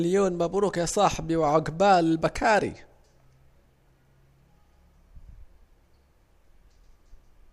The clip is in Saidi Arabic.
مليون مبروك يا صاحبي وعجبال البكاري